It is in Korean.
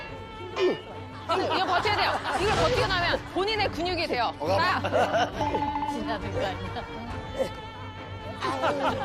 이거, 이거 버텨야 돼요. 이걸 버티고 나면 본인의 근육이 돼요. 어, 자. 지나는 거 아니야?